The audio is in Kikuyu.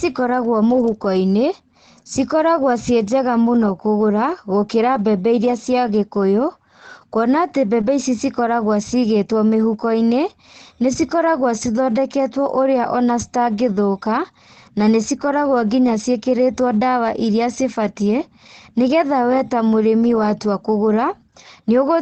cikoragwo mũhuko-inĩ, cikoragwo ciĩ njega mũno kũgũra, gũkĩra mbembe iria cia gĩkũyũ, kuona atĩ mbembe ici cikorawo ciigĩtwo mĩhuko-inĩ, nĩcikoragwo cithondeketwo ũrĩa ona citangĩthũka, na nĩcikoragwo nginya ciĩkĩrĩtwo ndawa iria cibatiĩ, nĩgetha we ta mũrĩmi watua kũgũra, nĩũgũthiĩ